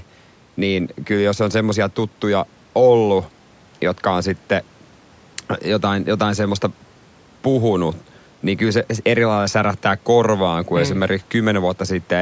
niin kyllä jos on semmoisia tuttuja ollut, jotka on sitten jotain, jotain semmoista puhunut, niin kyllä se eri lailla särähtää korvaan kuin mm. esimerkiksi kymmenen vuotta sitten